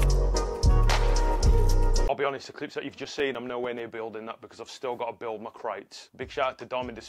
be honest, the clips that you've just seen, I'm nowhere near building that because I've still got to build my crates. Big shout out to Diamond